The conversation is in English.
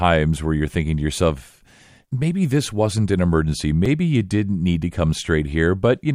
times where you're thinking to yourself, maybe this wasn't an emergency. Maybe you didn't need to come straight here, but you